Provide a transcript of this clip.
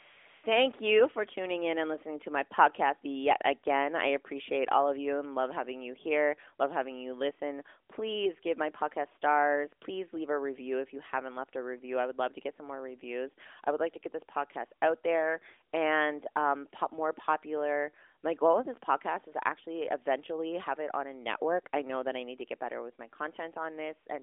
Thank you for tuning in and listening to my podcast yet again. I appreciate all of you and love having you here, love having you listen. Please give my podcast stars. Please leave a review if you haven't left a review. I would love to get some more reviews. I would like to get this podcast out there and um, pop more popular. My goal with this podcast is actually eventually have it on a network. I know that I need to get better with my content on this and